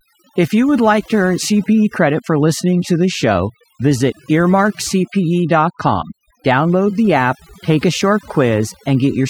If you would like to earn CPE credit for listening to this show, visit earmarkcpe.com, download the app, take a short quiz, and get your